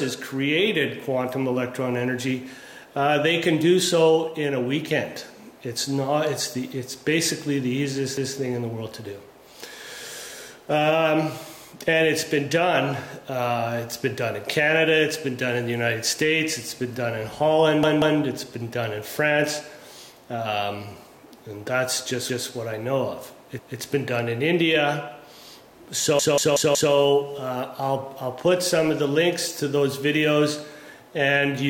created quantum electron energy, uh, they can do so in a weekend. It's not. It's the. It's basically the easiest thing in the world to do. Um, and it's been done. Uh, it's been done in Canada. It's been done in the United States. It's been done in Holland. It's been done in France. Um, and that's just what I know of. It's been done in India. So uh, I'll, I'll put some of the links to those videos, and you